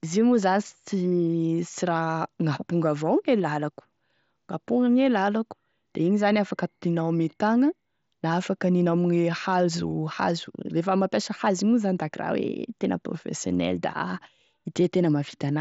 Izy moa zany tsy sy raha, gn'amponga avao gne lalako, amponga gne lalako da igny zany afaky kapoignao ame tagna, na afaka hanina amigne hazo hazo, lefa mampiasa hazo igny moa zany da akoraha hoe tena professionnel da ndre tena e mahavita